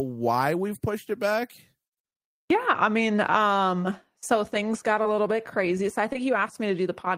why we've pushed it back? Yeah, I mean, um, so things got a little bit crazy. So I think you asked me to do the